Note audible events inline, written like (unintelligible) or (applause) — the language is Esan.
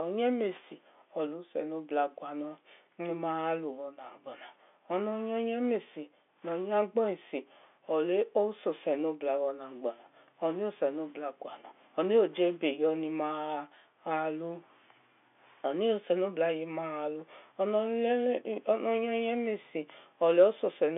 olose lobua gualor nima ghalu bho nagbona ono yiyimiesi oso sehobua bhonugbona oni oselobua gualor oni ojiebe wel nima ghalu (unintelligible) oni oselobua wima gjalu (hesitation) oni oselobuawima gjalu (unintelligible) emiesi oloselobua